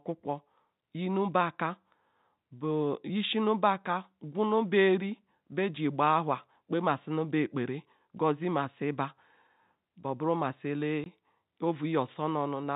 okwokwo yimbeka gwunuba iri bae jiri gba awha basimasinu ikpera gozimas, ba oburumesi ele ovu yorsor nu onu